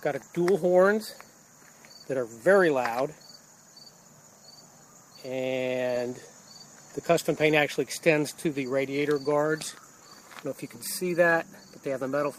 got a dual horns that are very loud and the custom paint actually extends to the radiator guards. I don't know if you can see that, but they have the metal